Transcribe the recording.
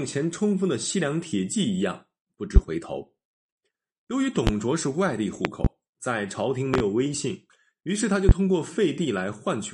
前冲锋的西凉铁骑一样，不知回头。由于董卓是外地户口，在朝廷没有威信，于是他就通过废帝来换取